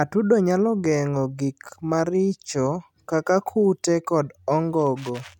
Atudo nyalo geng'o gik maricho kaka kute kod ongogo.